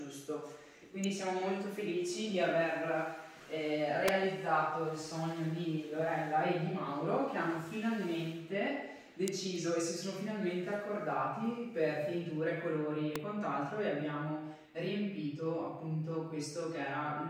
giusto. Quindi siamo molto felici di aver eh, realizzato il sogno di Lorella e di Mauro che hanno finalmente deciso e si sono finalmente accordati per tinture, colori e quant'altro e abbiamo riempito questo che era